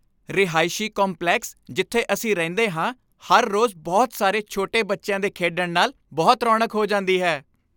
ਰਹਾਇਸ਼ੀ complex ਜਿੱਥੇ ਅਸੀਂ ਰਹਿੰਦੇ ਹਾਂ, ਹਰ ਰੋਜ਼ ਬਹੁਤ ਸਾਰੇ ਛੋਟੇ ਬੱਚਿਆਂ ਦੇ ਖੇਡਣ ਨਾਲ ਬਹੁਤ ਰੌਣਕ ਹੋ ਜਾਂਦੀ ਹੈ।